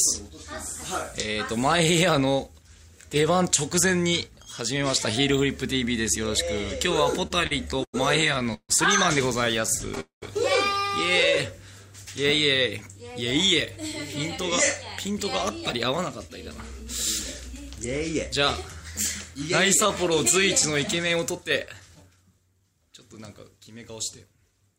スえっ、とマイヘアの出番直前に始めましたヒールフリップ TV ですよろしく今日はポタリとマイヘアのスリーマンでございますイエーイイエイイエイイエイイエイピントがピントがあったり合わなかったりだないえいえじゃあナイサポロ随一のイケメンを取ってちょっとなんか決め顔して